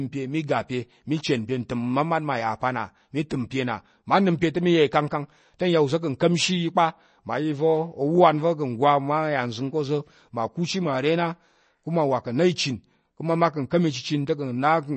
mi ga pe mi chen pe, ntəm matmat mma yà pa̱ nna, mma nəm pe te mi ya ikangkang te n ya uza̱ ka̱ nka̱mshi kpa mmayi va̱ owuwan va̱ ka̱ ngwa mma yà nzəng ká̱ oza̱ mma ku chit mma re na kuma uwa ka̱ na ichen kuma mma ka̱ nka̱m ichichen te ka̱ na ka̱ m